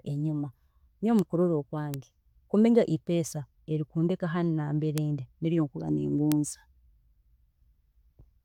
enyuma nyowe mukurola okwange, kumiiga ipeesa erikunteeka hanu nambere ndi nikyo nakubiire ningonza